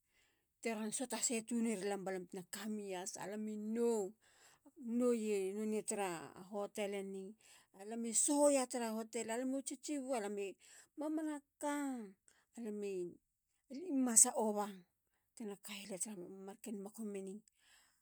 teron suatase tunerlam batena kami yasa. alami no. no ye none tara hotel eni. alami soho ya tara hotel. alamu tsitsibu. alami. mamanaka alami. ali masa ova tina kayalia tara marken makum eni.